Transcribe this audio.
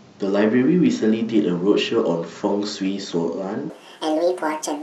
The Library recently did A roadshow on Fong Swee Suan and Lui Pao Chuen